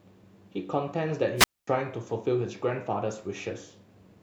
he contends that trying to fulfil his grandfather's wishes